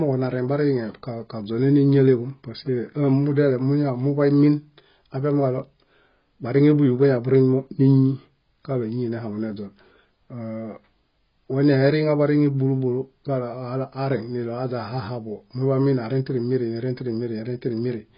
nareŋbariŋ kaźonen éñialeġom mudiale muḃamin afiami kalo bariŋe biḃibuñaḃurimo éñi kalo éñinehaŋu neźon. Waneeriŋa bariŋe búlu búlu kalo areŋ niloaźa ɦaɦaḃo, wameina areŋ tiri mĩri nireŋ tiri mĩri